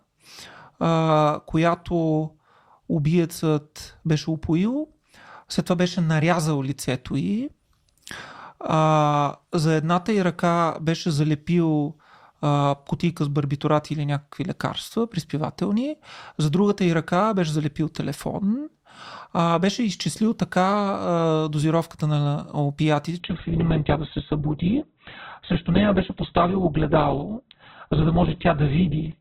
а, която убиецът беше упоил, след това беше нарязал лицето й, а, за едната й ръка беше залепил кутийка с барбитурати или някакви лекарства, приспивателни. За другата и ръка беше залепил телефон. А, беше изчислил така а, дозировката на опиатите, че в един момент тя да се събуди. Срещу нея беше поставил огледало, за да може тя да види